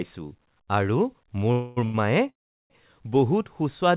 ওলাইছো আৰু মোৰ মায়ে বহুত সুস্বাদু